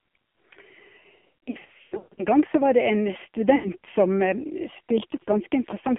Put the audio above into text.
I fjor en gang så var det en student som stilte et ganske interessant